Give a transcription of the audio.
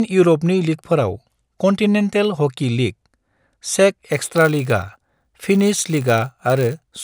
इउर'पनि लीगफोराव continental hockey league, चेक एक्सट्रालिगा, फिनिश लिगा आरो